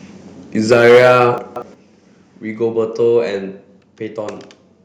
Izayah Rigoberto and Peyton